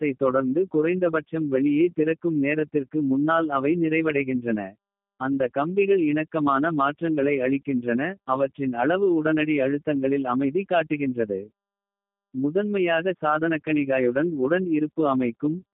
தொடர்ந்து குறைந்தபட்சம். வெளியே திறக்கும் நேரத்திற்கு முன்னால் அவை. நிறைவடைகின்றன. அந்த கம்பிகள் இணக்கமான மாற்றங்களை அளிக்கின்றன. அவற்றின் அளவு உடனடி அழுத்தங்களில் அமைதி காட்டுகின்றது. முதன்மையாக சாதனக்கணிகாயுடன் உடன் இருப்பு அமைக்கும்.